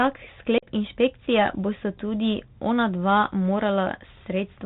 tak sklep inšpekcije, bosta tudi ona dva morala sredstva